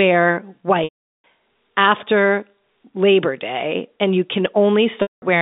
wear white after Labor Day, and you can only start wearing